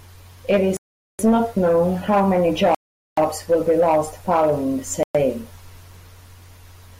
It is not known how many jobs will be lost following the sale.